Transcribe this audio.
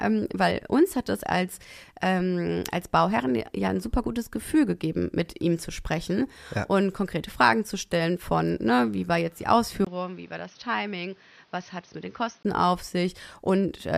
ähm, weil uns hat das als, ähm, als Bauherren ja ein super gutes Gefühl gegeben, mit ihm zu sprechen ja. und konkrete Fragen zu stellen von, ne, wie war jetzt die Ausführung, wie war das Timing, was hat es mit den Kosten auf sich. Und äh,